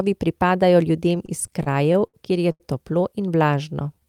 pripadajo ljudem iz krajev, kjer je toplo in vlažno.